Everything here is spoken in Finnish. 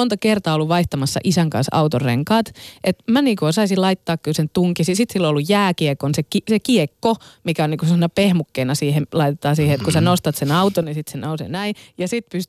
monta kertaa ollut vaihtamassa isän kanssa autorenkaat, että mä kuin niinku, osaisin laittaa kyllä sen tunkisi. Sitten sillä on ollut jääkiekon se, ki- se kiekko, mikä on niin kuin pehmukkeena siihen, laitetaan siihen, että kun sä mm-hmm. nostat sen auton, niin sitten se nousee näin. Ja sitten